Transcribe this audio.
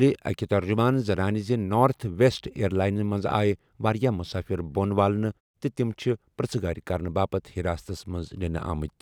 اكہِ ترجُمان زنانہِ زِ نارتھ ویسٹ ایرلاینہٕ منزٕ آیہ وارِیاہ مُسٲفِر بون والنہٕ تہٕ تِم چھِ پر٘ژھہٕ گٲر كرنہٕ باپتھ حراستس منز نِنہٕ آمٕتۍ